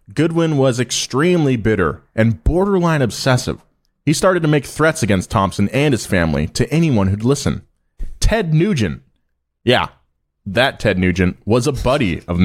Goodwin was extremely bitter and borderline obsessive. He started to make threats against Thompson and his family to anyone who'd listen. Ted Nugent, yeah, that Ted Nugent was a buddy of